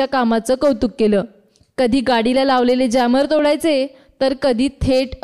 कामाचं कौतुक केलं कधी गाडीला लावलेले जॅमर तोडायचे तर कधी थेट